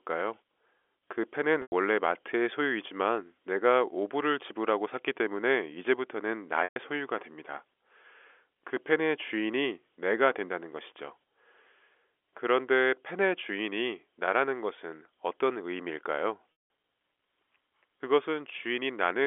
볼까요? 그 펜은 원래 마트의 소유이지만 내가 5불을 지불하고 샀기 때문에 이제부터는 나의 소유가 됩니다. 그 펜의 주인이 내가 된다는 것이죠. 그런데 펜의 주인이 나라는 것은 어떤 의미일까요? 그것은 주인인 나는